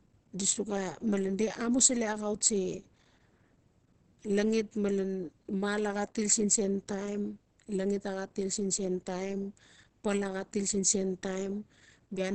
di sux xaa malen amusili axau tsi laxit malen mal axa til sin sen taim laxit axa til sin s ntaim pal axa til sin sen taim bia